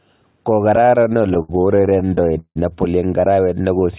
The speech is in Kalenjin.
Kokararan ole kourerendoi Napoli eng arawet